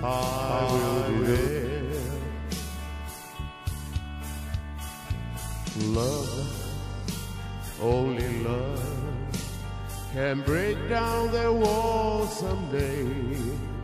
I will be there. Love, only love, can break down the wall someday.